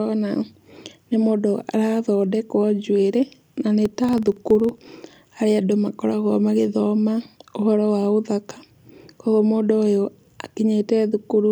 nĩ mundũ arathondekwo njuĩrĩ, na nĩ ta thukuru, harĩa andũ makoragwo magĩthoma ũhoro wa ũthaka. Ũguo mũndũ ũyũ rĩu, akinyĩte thukuru